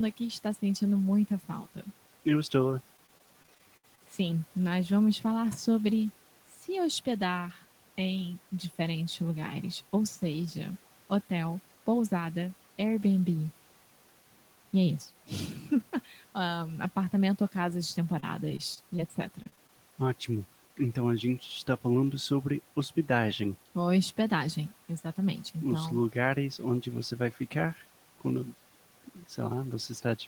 aqui está sentindo muita falta. Eu estou. Sim, nós vamos falar sobre se hospedar em diferentes lugares, ou seja, hotel, pousada, Airbnb. E é isso. um, ah, apartamento ou casas de temporadas e etc. Ótimo. Então a gente está falando sobre hospedagem. Hospedagem, exatamente. Então... Os lugares onde você vai ficar quando, sei lá, você está de